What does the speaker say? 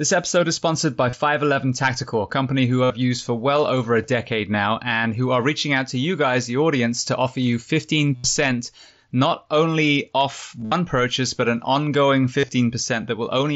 This episode is sponsored by 511 Tactical, a company who I've used for well over a decade now and who are reaching out to you guys, the audience, to offer you 15% not only off one purchase, but an ongoing 15% that will only